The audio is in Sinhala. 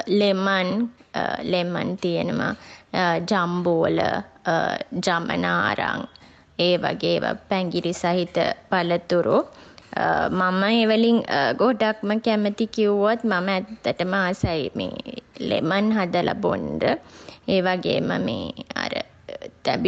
ලෙමන්. ලෙමන් තියනවා. ජම්බෝල ජමනාරං. ඒ වගේ ඒවා පැඟිරි සහිත පළතුරු. මම ඒවලින් ගොඩක්ම කැමති කිව්වොත් මම ඇත්තටම ආසයි ලෙමන් හදලා බොන්ඩ. ඒවගේම මේ අර තැඹිලි